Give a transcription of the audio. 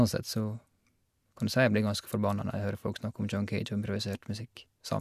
sånn sett så kan du si jeg blir ganske forbanna når jeg hører folk snakke om John Cage og improvisert musikk